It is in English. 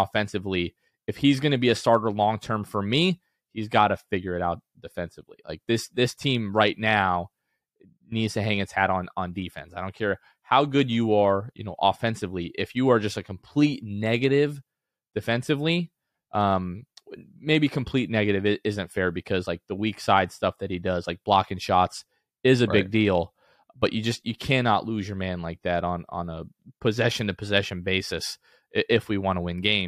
offensively, if he's going to be a starter long term for me, he's got to figure it out defensively. Like this, this team right now needs to hang its hat on on defense. I don't care how good you are, you know, offensively. If you are just a complete negative defensively, um, maybe complete negative isn't fair because like the weak side stuff that he does, like blocking shots, is a right. big deal. But you just you cannot lose your man like that on on a possession to possession basis if we want to win